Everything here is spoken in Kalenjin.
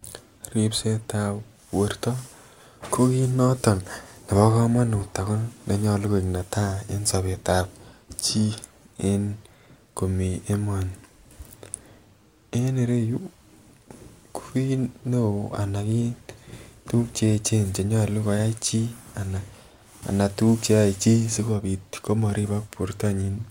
Ripsetab borto ko kit noto nebo komonut ako nenyolu koik netai en sobet tab chii en komii emoni. En ireyuu ko kot neo anan tukuk cheyechen chenyolu koyai chii anan tukuk cheyoe chii sikopit komoribok bortonyin